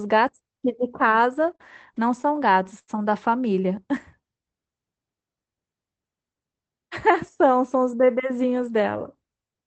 gatos de casa não são gatos, são da família. São, são os bebezinhos dela.